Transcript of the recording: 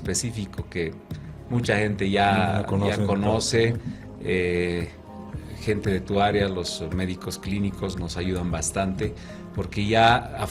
específico que mucha gente ya, conoce eh, gente de tu área los médicos clínicos nos ayudan bastante porque ya